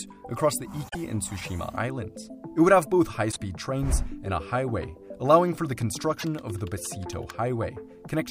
across the Iki and Tsushima Islands. It would have both high-speed trains and a highway, allowing for the construction of the BESETO Highway, connecting